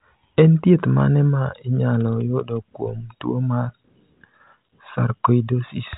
En thieth mane ma inyalo yudo kuom tuo mar sarkoidosis?